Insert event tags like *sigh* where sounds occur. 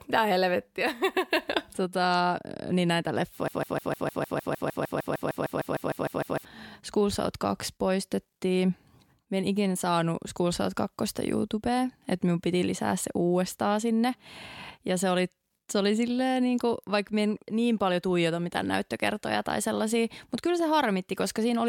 Mitä helvettiä? *laughs* tota, niin näitä leffoja. Schools Out 2 poistettiin. Mä en ikinä saanut Schools Out 2 YouTubeen, että minun piti lisää se uudestaan sinne. Ja se oli se oli silleen, niin kuin, vaikka minä en niin paljon tuijota mitään näyttökertoja tai sellaisia, mutta kyllä se harmitti, koska siinä oli